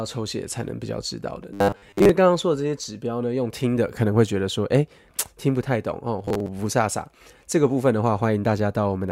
要抽血才能比较知道的。那因为刚刚说的这些指标呢，用听的可能会觉得说，哎，听不太懂哦，或无飒飒。这个部分的话，欢迎大家到我们的